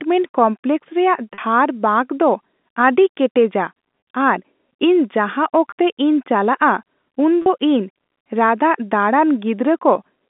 complex ᱨᱮᱭᱟᱜ ᱫᱷᱟᱨ ᱵᱟᱸᱠ ᱫᱚ ᱟᱹᱰᱤ ᱠᱮᱴᱮᱡᱼᱟ ᱟᱨ ᱤᱧ ᱡᱟᱦᱟᱸ ᱚᱠᱛᱮ ᱤᱧ ᱪᱟᱞᱟᱣᱚᱜᱼᱟ ᱩᱱᱫᱚ ᱤᱧ ᱨᱟᱫᱟᱜ ᱫᱟᱹᱲᱟᱱ ᱜᱤᱫᱽᱨᱟᱹ ᱠᱚ